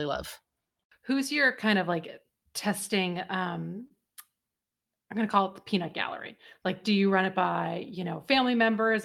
love who's your kind of like testing um I'm going to call it the peanut gallery. Like, do you run it by, you know, family members